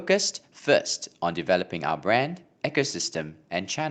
focused first on developing our brand ecosystem and channel